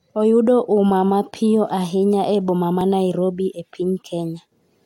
oyudo umma mapiyo ahinya e boma ma Nairobi e piny Kenya